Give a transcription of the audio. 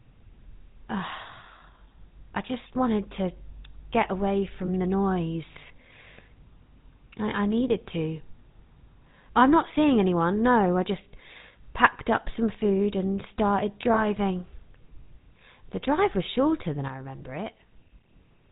Um, uh, I just wanted to get away from the noise. I, I needed to. I'm not seeing anyone, no. I just packed up some food and started driving. The drive was shorter than I remember it.